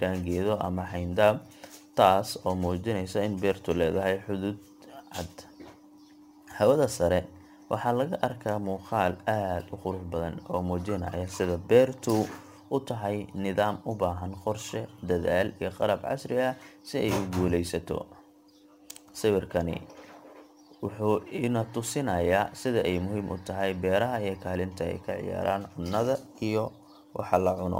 jiraan geedo ama xayndaab, taas oo muujinaysa in beertu leedahay xuduud cad. Hawada sare waxaa laga arkaa muuqaal aad u qurux badan, oo muujinaya sida beertu u tahay nidaam u baahan qorshe, dadaal, iyo qalab casri ah si ay u guulaysato. Sawirkani wuxuu ina tusayaa sida ay muhiim u tahay beeraha iyo kaalinta ay ka ciyaaraan cunnada iyo waxa la cunno.